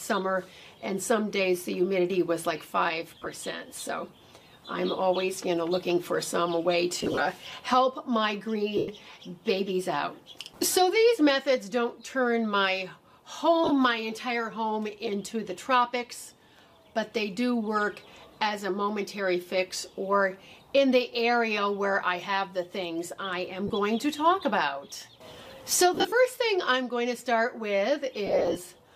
summer, and some days the humidity was like 5%. So I'm always, you know, looking for some way to uh, help my green babies out. So these methods don't turn my home, my entire home into the tropics but they do work as a momentary fix or in the area where I have the things I am going to talk about. So the first thing I'm going to start with is